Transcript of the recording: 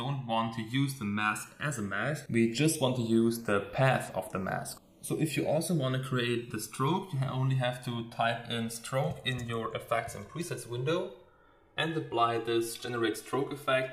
don't want to use the mask as a mask. We just want to use the path of the mask. So if you also want to create the stroke, you only have to type in stroke in your effects and presets window and apply this generate stroke effect